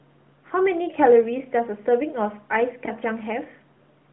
how many calories does a serving of ice Kacang have